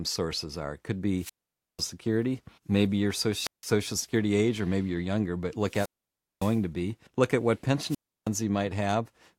sources are. It could be Security, maybe your social, social Security age, or maybe you're younger. But look to be. Look at what pension you might have.